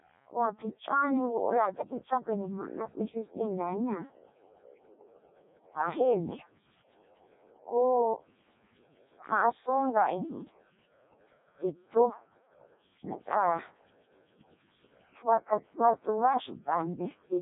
ku ja kichjanni ngu uráa tse kichjan kui nijma'na kui xi skineñáa t'ajénde ku ja'asunga titú ngat'a faka- fatsuba xutande